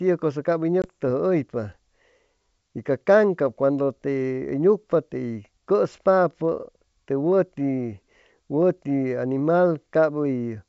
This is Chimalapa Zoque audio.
tiu cusa cab uy nuctuju uypa y ca kan cuandu uy nucpa tey cuspapu te wuti animal cab uy